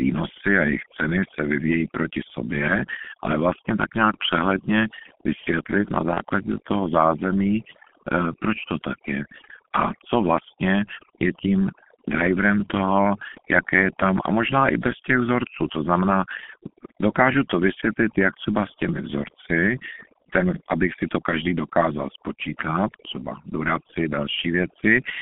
výnosy a jejich ceny se vyvíjí proti sobě, ale vlastně tak nějak přehledně vysvětlit na základě toho zázemí, e, proč to tak je a co vlastně je tím driverem toho, jaké je tam, a možná i bez těch vzorců, to znamená, dokážu to vysvětlit, jak třeba s těmi vzorci, ten, abych si to každý dokázal spočítat, třeba duraci, další věci,